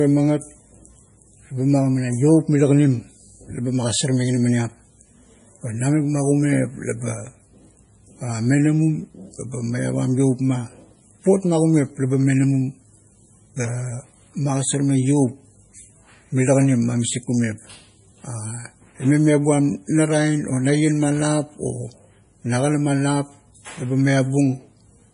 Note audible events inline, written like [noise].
urie magat, ba magi-manang ioup mila kanim laba magasarmeng inaminiap, namik ma kumep laba menamum gaba maivam ioup ma. Papot ma kumep laba menamun ga [hesitation] magasarmeng ioup mila kanim ma misik kumep [hesitation] ime miabuam narain, o naien ma lap, o nagala ma lap eba maibung